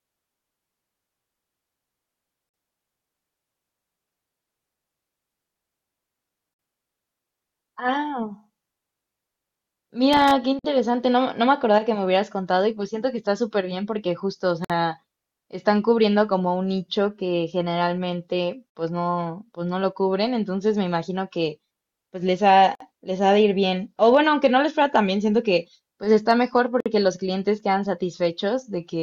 Ah, mira, qué interesante. No, no me acordaba que me hubieras contado y pues siento que está súper bien porque justo, o sea, están cubriendo como un nicho que generalmente pues no, pues no lo cubren. Entonces me imagino que pues les ha, les ha de ir bien. O bueno, aunque no les fuera tan bien, siento que pues está mejor porque los clientes quedan satisfechos de